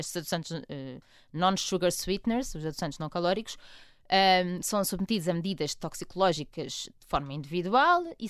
estes adoçantes uh, non-sugar sweeteners, os adoçantes não calóricos, um, são submetidos a medidas toxicológicas de forma individual e